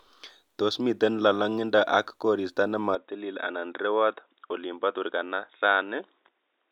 Tos miten lolongindo ak koristo nematilil anan rewot olin bo Turkana Rani